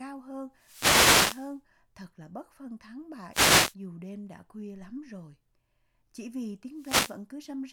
cao hơn và mạnh hơn thật là bất phân thắng bại dù đêm đã khuya lắm rồi. Chỉ vì tiếng ve vẫn cứ râm